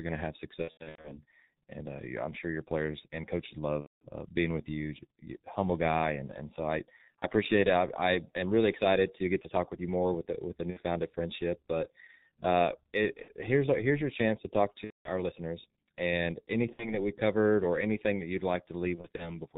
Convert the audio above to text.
going to have success there. And and uh, I'm sure your players and coaches love uh, being with you, you, humble guy. And and so I appreciate it. I, I am really excited to get to talk with you more with a, with a newfounded friendship. But uh, it, here's here's your chance to talk to listeners and anything that we covered or anything that you'd like to leave with them before